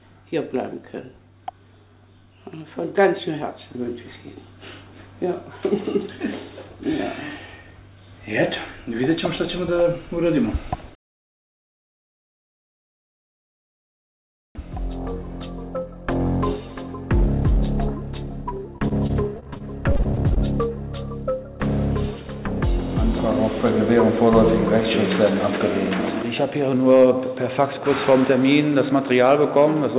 hier bleiben können. Von ganzem Herzen wünsche ich Ihnen. Ja. ja. Jed, vidjet ćemo šta ćemo da uradimo. bei Gewährung vorläufigen Rechtsschutz werden abgelehnt. Ich habe hier nur per Fax kurz vorm Termin das Material bekommen, das war